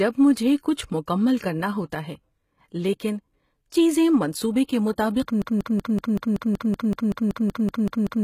جب مجھے کچھ مکمل کرنا ہوتا ہے لیکن چیزیں منصوبے کے مطابق نہیں